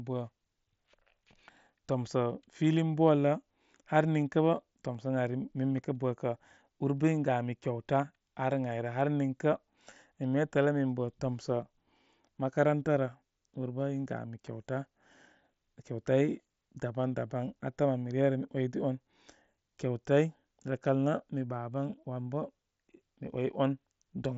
bə tomsə filin ball lə har niŋkə tomsə ən ari min mikə bə kə. Úrbə in gami kyauta ar ən ayrə har niŋkə min metələ min bə tomsə makaranta rə. Úr bə in gami kyauta. Kyautai da ban da ban. Atəm ami ryərə mi ‘waydi ‘wan. Kyautai, rəkal nə mi baban wanbə mi ‘way ‘wan